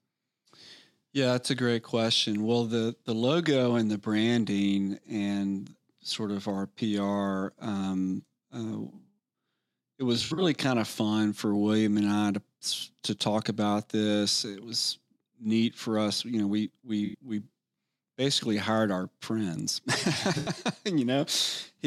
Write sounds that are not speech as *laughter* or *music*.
Yeah, that's a great question. Well, the the logo and the branding and sort of our PR, um, uh, it was really kind of fun for William and I to to talk about this. It was neat for us. You know, we we we basically hired our friends. *laughs* you know,